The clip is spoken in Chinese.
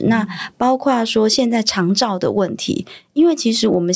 那包括说现在长照的问题，因为其实我们